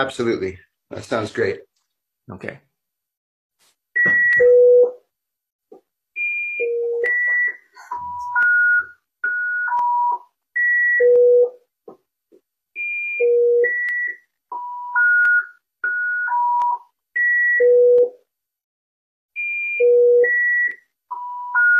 Absolutely, that sounds great. Okay.